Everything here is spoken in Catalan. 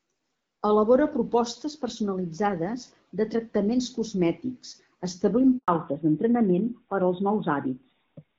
Elabora propostes personalitzades de tractaments cosmètics establint pautes d'entrenament per als nous hàbits.